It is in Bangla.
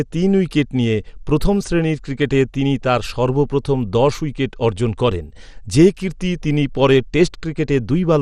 তিন উইকেট নিয়ে, প্রথম শ্রেণীর ক্রিকেটে তিনি তাঁর সর্বপ্রথম দশ উইকেট অর্জন করেন, যে কীর্তি তিনি পরে টেস্ট ক্রিকেটে দুইবার